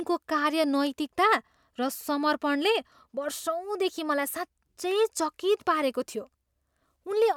उनको कार्य नैतिकता र समर्पणले वर्षौँदेखि मलाई साँच्चै चकित पारेको थियो, उनले